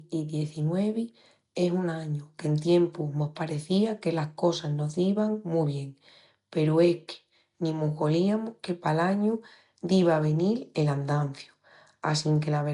i dezinuevi es un añu qu'en tiempus mos parecía que las cosas no divan mu bien peru es que ni mos goliamus que pal añu diva a venil el andanciu. Assinque la